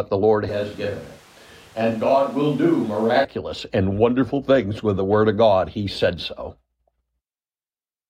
the Lord has given it. And God will do miraculous and wonderful things with the Word of God. He said so.